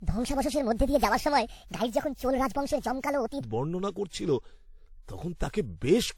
ধ্বংসাবশেষের মধ্যে দিয়ে যাওয়ার সময় গাইড যখন চোল রাজবংশের জমকালো অতীত বর্ণনা করছিল তখন তাকে বেশ